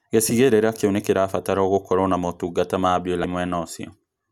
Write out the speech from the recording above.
Gĩcigĩrĩra kĩu nĩkĩrabatarwo gũkorwo na motungata ma ambulanĩcĩ mwena ũcio